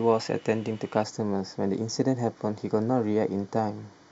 was attending to customers when the incident happened he could not react in time